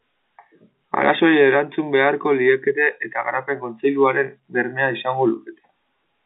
Arazoei erantzun beharko liekete eta Garapen Kontseiluaren bermea izango lukete.